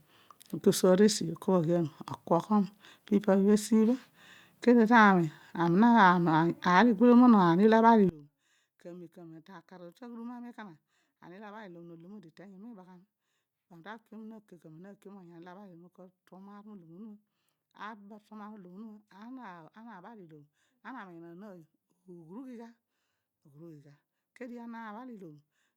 to soor teesi kotu okuoghom kedio pami ani ole abal ilom kar akor aru la aghudum ekona, ani no olom iteenyio miibabaghami kamem kamem ami na kiom onyan olo abal ilom moterom maer mo olom onuma, ana na abal ilom, ana amiin onon ooy ughurughi gha ughurughi gha aha abal ilom